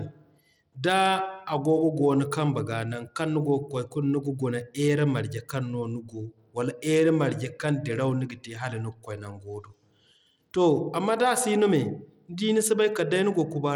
da Agogo goo ni kamba ga nan kaŋ ni goo kwaay kulu niga guna heura marje kaŋ no nigo wala heura marje kan diraw niga te hala niga kwaay nango do. To amma d'a siino me, din si bay kala day nigo kuba